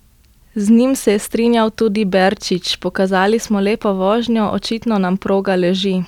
Z njim se je strinjal tudi Berčič: "Pokazali smo lepo vožnjo, očitno nam proga leži.